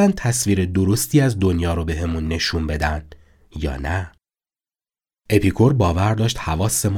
تصویر درستی از دنیا رو بهمون به نشون بدن یا نه؟ اپیکور باور داشت حواس ما